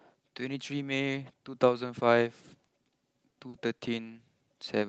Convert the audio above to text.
twenty three May two thousand five two thirteen seven